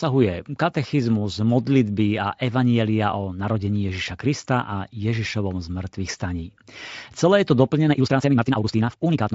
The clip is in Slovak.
obsahuje katechizmus, modlitby a evanielia o narodení Ježiša Krista a Ježišovom zmrtvých staní. Celé je to doplnené ilustráciami Martina Augustína v unikátnom